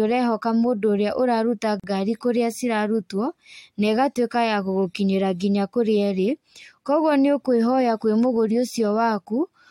ũrehoka mũndũ ũrĩa ũrarũta ngarĩ kũrĩa cĩrarũtwo nĩ ĩgatũĩka ya gũgũkĩnyĩra ngĩnya kũria ĩrĩ kogwo nĩ ũkwĩhoya kwĩ mũgũrĩ ucĩo wakũ